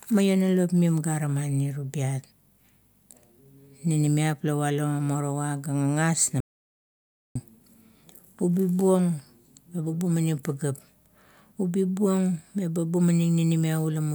maionang lop mim gare mani tubiat. Ninimiap la walo morowa ga gagas, Ubi buong meba bumaning pageap, ubi buong meba bumaning ninimiap ula